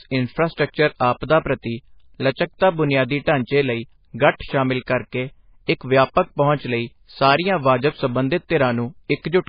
infrastructure ਆਪਦਾ ਪ੍ਰਤੀ ਲਚਕਤਾ ਬੁਨਿਆਦੀ ਢਾਂਚੇ ਲਈ ਗੱਠ ਸ਼ਾਮਿਲ ਕਰਕੇ ਇੱਕ ਵਿਆਪਕ ਪਹੁੰਚ ਲਈ ਸਾਰੀਆਂ ਵਾਜਬ ਸਬੰਧਿਤ ਧਿਰਾਂ ਨੂੰ ਇਕਜੁੱਟ